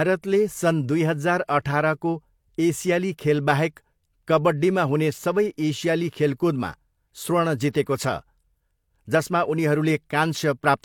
भारतले सन् दुई हजार अठारको एसियाली खेलबाहेक कबड्डीमा हुने सबै एसियाली खेलकुदमा स्वर्ण जितेको छ, जसमा उनीहरूले काँस्य प्राप्त